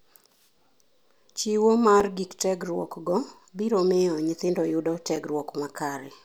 Chiwo mar gik tiegruok go biro miyo nyithindo yudo tiegruok makare.